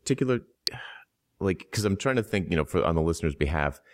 particular like because I'm trying to think you know for on the listener's behalf